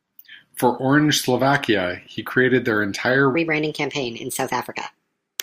For Orange Slovakia, he created their entire re-branding campaign in South Africa.